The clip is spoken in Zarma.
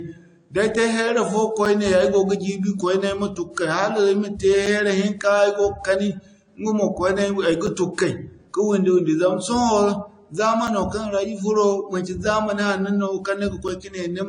Da ay te hara fo kwaine ay go ga jirbi kwaine ay ma tun kay hala ay ma te hara hinka ay go ga kani ŋga mo kwaine ay ga tun kay ka windi-windi. Zama sohõ zamano kan ra ir furo manci zamani hanno no kaŋ ni ga koy kane ni